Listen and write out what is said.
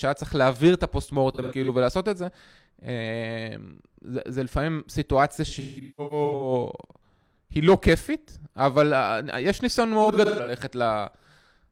שהיה צריך להעביר את הפוסט-מורטם כאילו ולעשות את זה, אמ, זה, זה לפעמים סיטואציה שהיא לא, היא לא כיפית, אבל אה, יש ניסיון מאוד גדול ללכת ל...